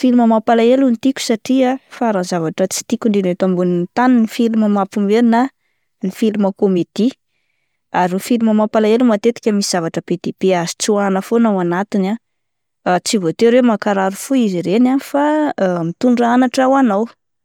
Filma mampalaelo no tiako satria faran'ny zavatra tsy tiako indrindra eto ambon'ny tany ny filma mampiomehy na ny filma kômedy, ary ny filma mampalaelo matetika misy zavatra be dia be azo tsoahina foana ao anatiny ah, tsy voatery hoe mankarary fo izy ireny fa mitondra anatra ho anao.